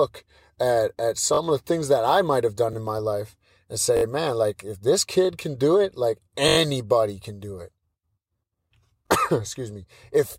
look at, at some of the things that I might have done in my life and say, man, like if this kid can do it, like anybody can do it. Excuse me. If,